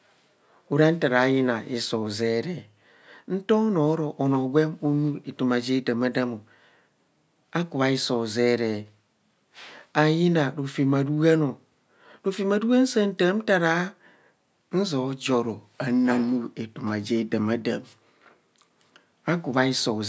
ara mka ra yona hiso zeree nto nuo ara anoo gwem onu etoma ja damadam. Aku baa iso zaree ayina rofem aruham saa tas mka ra nzia jaro ansnu etoma ja dama dam aku bha iso